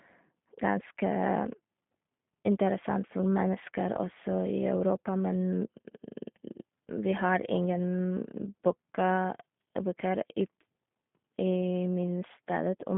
ganske interessant for mennesker også i Europa, men vi har ingen boka bøker i p i min stedet om